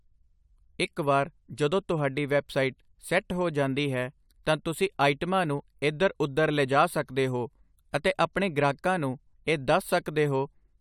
ਇੱਕ ਵਾਰ ਜਦੋਂ ਤੁਹਾਡੀ ਵੈੱਬਸਾਈਟ ਸੈੱਟ ਹੋ ਜਾਂਦੀ ਹੈ, ਤਾਂ ਤੁਸੀਂ ਆਈਟਮਾਂ ਨੂੰ ਇੱਧਰ ਉੱਧਰ ਲਿਜਾ ਸਕਦੇ ਹੋ ਅਤੇ ਆਪਣੇ ਗ੍ਰਾਹਕਾਂ ਨੂੰ ਇਹ ਦੱਸ ਸਕਦੇ ਹੋ